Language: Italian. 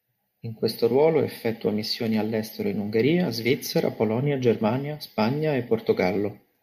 In questo ruolo effettua missioni all'estero in Ungheria, Svizzera, Polonia, Germania, Spagna e Portogallo.